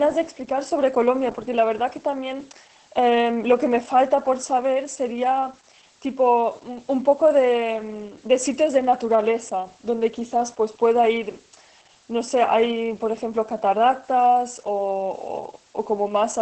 de explicar sobre Colombia, porque la verdad que también em, lo que me falta por saber sería tipo un, un poco de, em, de sitios de naturaleza, donde quizás pues pueda ir, no sé, hay por ejemplo cataratas o, o o como más